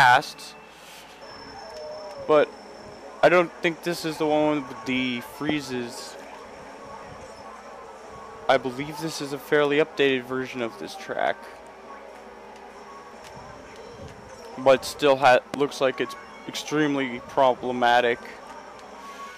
past, but I don't think this is the one with the freezes I believe this is a fairly updated version of this track. But still looks like it's extremely problematic.